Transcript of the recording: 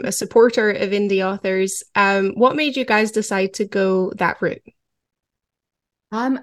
a supporter of indie authors um, what made you guys decide to go that route um,